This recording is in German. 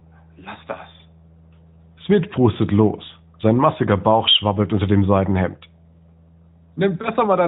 lass das. Smith prustet los. Sein massiger Bauch schwabbelt unter dem Seidenhemd. Nimm besser mal deine